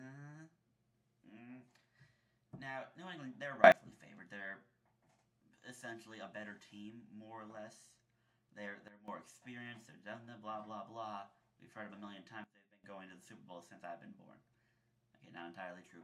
mm, mm. Now, New England, they're rightfully favored. They're essentially a better team, more or less they're they're more experienced, they've done the blah blah blah. We've heard them a million times. They've been going to the Super Bowl since I've been born. Okay, not entirely true,